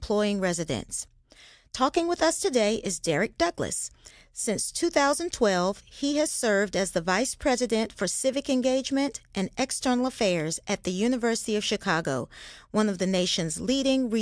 employing residents. Talking with us today is Derek Douglas. Since 2012, he has served as the Vice President for Civic Engagement and External Affairs at the University of Chicago, one of the nation's leading